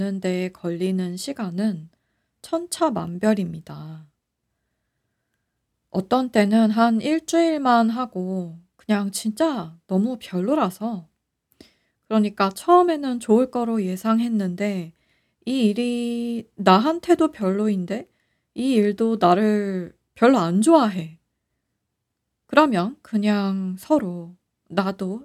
드는 데에 걸리는 시간은 천차만별입니다. 어떤 때는 한 일주일만 하고 그냥 진짜 너무 별로라서 그러니까 처음에는 좋을 거로 예상했는데 이 일이 나한테도 별로인데 이 일도 나를 별로 안 좋아해. 그러면 그냥 서로 나도